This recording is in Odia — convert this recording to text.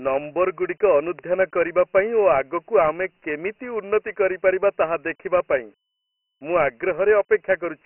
ନମ୍ବରଗୁଡ଼ିକ ଅନୁଧ୍ୟାନ କରିବାପାଇଁ ଓ ଆଗକୁ ଆମେ କେମିତି ଉନ୍ନତି କରିପାରିବା ତାହା ଦେଖିବା ପାଇଁ ମୁଁ ଆଗ୍ରହରେ ଅପେକ୍ଷା କରୁଛି।